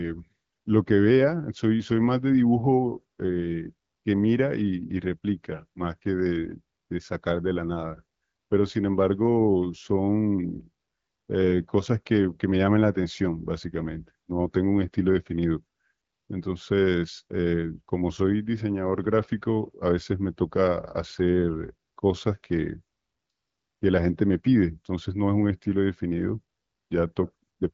lo que vea, soy, soy más de dibujo eh, que mira y, y replica, más que de, de sacar de la nada. Pero sin embargo, son eh, cosas que, que me llaman la atención, básicamente. No tengo un estilo definido. Entonces, eh, como soy diseñador gráfico, a veces me toca hacer cosas que que la gente me pide. Entonces no es un estilo definido, ya to-